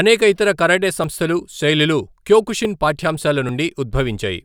అనేక ఇతర కరాటే సంస్థలు, శైలులు క్యోకుషిన్ పాఠ్యాంశాల నుండి ఉద్భవించాయి.